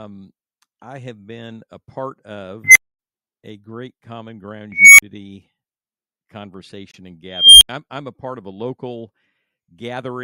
um, I have been a part of a great common ground unity conversation and I'm I'm a part of a local gathering